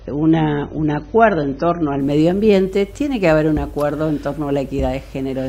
un acuerdo en torno al medio ambiente, tiene que haber un acuerdo en torno a la equidad de género